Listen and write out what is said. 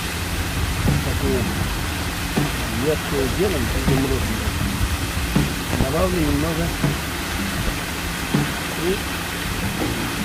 мягкую делом изумрудную. Добавлю немного и